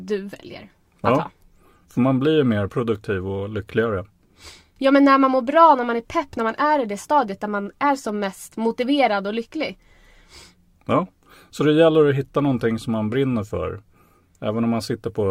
du väljer att ja. ha. För man blir ju mer produktiv och lyckligare. Ja men när man mår bra, när man är pepp, när man är i det stadiet där man är som mest motiverad och lycklig. Ja, så det gäller att hitta någonting som man brinner för. Även om man sitter på